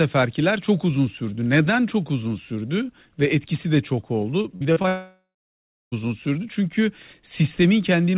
seferkiler çok uzun sürdü. Neden çok uzun sürdü ve etkisi de çok oldu? Bir defa uzun sürdü. Çünkü sistemin kendini